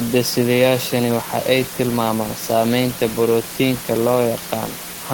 Hidde-sidayaashani waxa ay tilmaamaan samaynta borotiinka loo yaqaan